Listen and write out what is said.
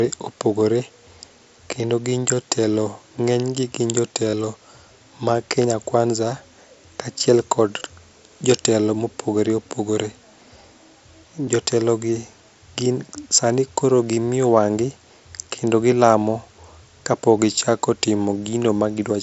opogore kendo gin jotelo ng'eny gi gin jotelo mag kenya kwanza ka achiel kod jotelo mopogore opogore, jotelo gi sani koro gimiyo wang' gi kendo gilamo kapok gichako timo gino ma gidwa